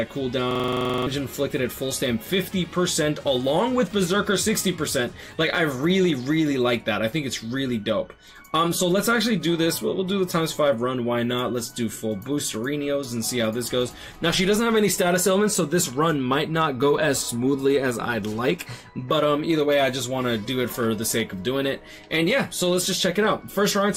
cooldown, damage inflicted at full stamina 50%, along with Berserker 60%. Like, I really, really like that. I think it's really dope. Um, so let's actually do this. We'll, we'll do the times 5 run, why not? Let's do full boost Serenios and see how this goes. Now, she doesn't have any status elements, so this run might not go as smoothly as I'd like. But um, either way, I just want to do it for the sake of doing it. And yeah, so let's just check it out. First strong